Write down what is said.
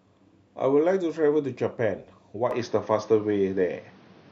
I would like to travel to Japan what is the fast way there